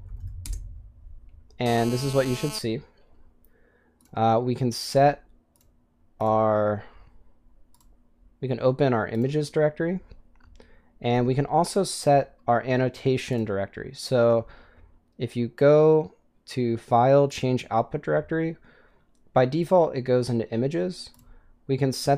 And this is what you should see. Uh, we can set our, we can open our images directory, and we can also set our annotation directory. So if you go to File, Change Output Directory. By default, it goes into Images. We can set